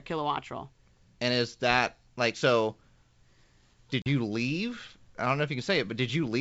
kilowattrel. And is that like so did you leave? I don't know if you can say it, but did you leave